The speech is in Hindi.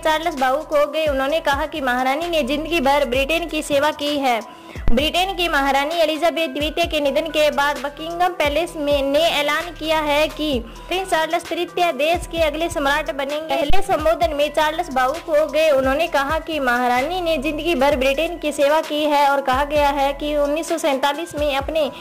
चार्ल्स बाबू को गए उन्होंने कहा कि महारानी ने जिंदगी भर ब्रिटेन की सेवा की है ब्रिटेन की महारानी एलिजाबेथ द्वितीय के निधन के बाद बकिंगम पैलेस में ने ऐलान किया है कि प्रिंस चार्ल्स तृतीय देश के अगले सम्राट बनेंगे पहले संबोधन में चार्ल्स भावुक हो गए उन्होंने कहा कि महारानी ने जिंदगी भर ब्रिटेन की सेवा की है और कहा गया है कि उन्नीस में अपने